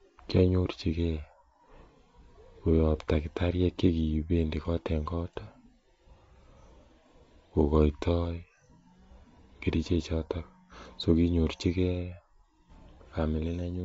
kianyorchi gee koyob takitariek chekibendii kot en kot kokoitoo kerichek choton so konyorchigee family nenyun